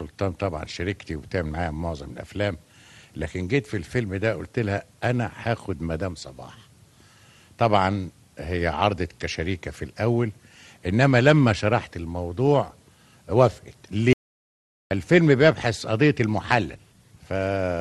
سلطان طبعا شريكتي وبتعمل معايا معظم الافلام لكن جيت في الفيلم ده قلت لها انا هاخد مدام صباح طبعا هي عرضت كشريكه في الاول انما لما شرحت الموضوع وافقت ليه الفيلم بيبحث قضيه المحلل